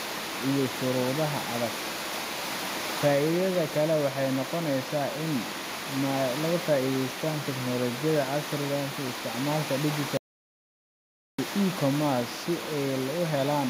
iyo shuruudaha adag faidada kale waxay noqonaysaa in ay ka faa’iidaystaan tignoolajiyada casriga ah sida isticmaalka digital iyo e-commerce si ay u helaan